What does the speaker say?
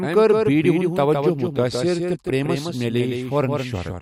أمۍ کٔر بیٖڑِ ہُنٛد توجہ مُتٲثر تہٕ پریمَس مِلے فوراً شہرت۔